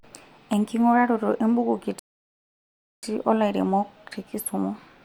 Enking'uraroto embuku kitii oolairemoke te kisumu.